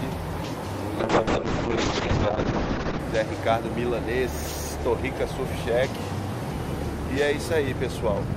Vamos aguardar os boletins lá do Zé Ricardo Milanês, Torrica Surfcheck. E é isso aí, pessoal.